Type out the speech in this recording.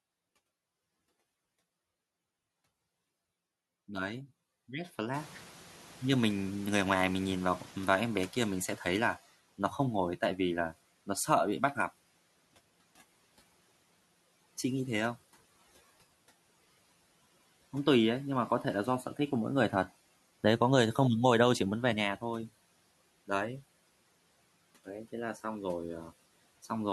đấy red flag như mình người ngoài mình nhìn vào vào em bé kia mình sẽ thấy là nó không ngồi tại vì là nó sợ bị bắt gặp chị nghĩ thế không không tùy ấy nhưng mà có thể là do sở thích của mỗi người thật đấy có người không muốn ngồi đâu chỉ muốn về nhà thôi đấy đấy thế là xong rồi ờ, xong